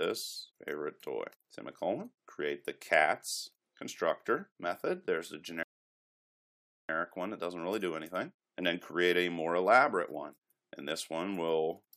this favorite toy, semicolon, create the cats constructor method. There's the generic one that doesn't really do anything. And then create a more elaborate one. And this one will